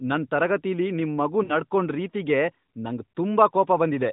ನನ್ ತರಗತಿಲಿ ನಿಮ್ ಮಗು ನಡ್ಕೊಂಡ್ ರೀತಿಗೆ ನಂಗ್ ತುಂಬಾ ಕೋಪ ಬಂದಿದೆ!